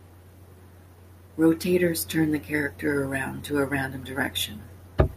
Rotators turn the character around to a random direction.